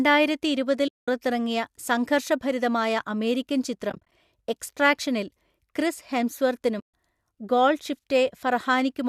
രണ്ടായിരത്തിഇരുപതിൽ പുറത്തിറങ്ങിയ സംഘർഷഭരിതമായ അമേരിക്കൻ ചിത്രം എക്സ്ട്രാക്ഷനിൽ ക്രിസ് ഹെംസ്വർത്തിനും, ഗോൾഡ്ഷിഫ്റ്റെ ഫറഹാനിക്കുമൊപ്പം